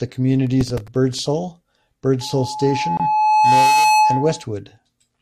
the communities of Birdsall, Birdsall Station, Norwood and Westwood.